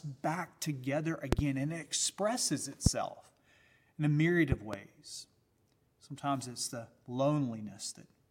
back together again, and it expresses itself in a myriad of ways. Sometimes it's the loneliness that